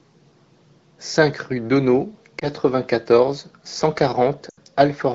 cinq rue Daunot, quatre-vingt-quatorze, cent quarante, Alfortville